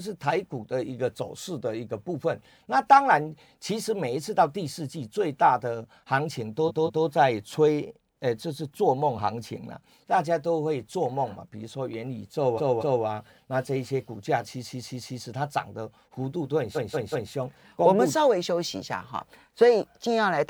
是台股的一个走势的一个部分。那当然，其实每一次到第四季最大的行情都在吹。哎，就是做梦行情了，大家都会做梦嘛。比如说元宇宙啊，那这些股价其实它涨的幅度都很凶。我们稍微休息一下哈，所以今天要来